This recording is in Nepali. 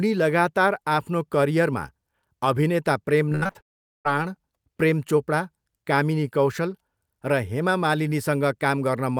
उनी लगातार आफ्नो करिअरमा अभिनेता प्रेमनाथ, प्राण, प्रेम चोपडा, कामिनी कौशल र हेमा मालिनीसँग काम गर्न